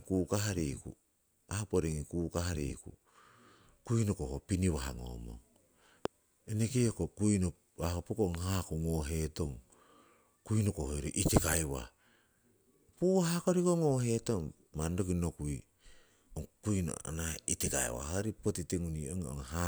kukah riku, hah oh poringi kukah riku kuinoko ho piniwah ngokong. Eneke ko ho pokong haku ngoheton kuinoko ho itikaiwah, puhah koriki yii ngoheton manni roki nokui ong kui manni itikaiwah hoyori poti nee ong haku